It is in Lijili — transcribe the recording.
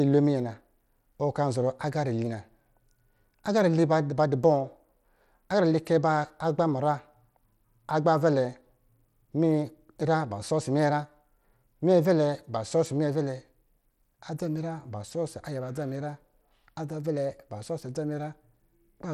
ilwɛ minyɛ na, ɔ ka zɔrɔ aga ril, na, agā rilli ba dɔ bɔ? Agā rili kɛ ba agba minyra, agbavɛlɛ, minyra ba shɔ ɔsɔ̄ minyɛ, minyɛvɛlɛ ba shɔ ɔsɔ̄ minyɛvɛlɛ, adzaminyɛnyra ba shɔ ɔsɔ̄ ayɛ ba adza minyɛnyra adzavɛlɛ ba shɔ ɔsɔ̄ adzaminyɛnyra kɔ̄ ba